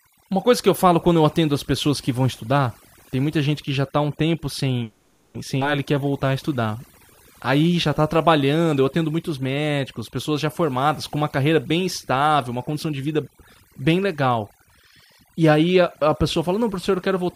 Uma coisa que eu falo quando eu atendo as pessoas que vão estudar tem muita gente que já está um tempo sem, sem ele quer voltar a estudar. Aí já está trabalhando, eu atendo muitos médicos, pessoas já formadas, com uma carreira bem estável, uma condição de vida bem legal. E aí a, a pessoa fala: Não, professor, eu quero voltar